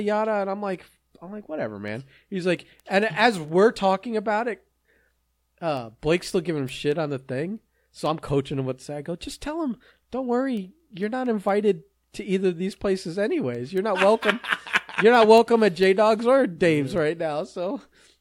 yada. And I'm like I'm like, whatever, man. He's like and as we're talking about it, uh, Blake's still giving him shit on the thing. So I'm coaching him what to say. I go, just tell him, don't worry, you're not invited to either of these places anyways. You're not welcome. you're not welcome at J Dogs or Dave's right now. So